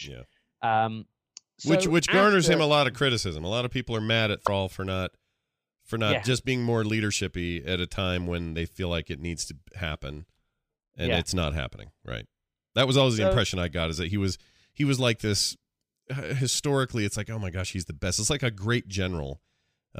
Yeah. Um, so which which garners him a lot of criticism. A lot of people are mad at Thrall for not for not yeah. just being more leadershipy at a time when they feel like it needs to happen and yeah. it's not happening. Right. That was always the so, impression I got is that he was he was like this. Uh, historically, it's like oh my gosh, he's the best. It's like a great general.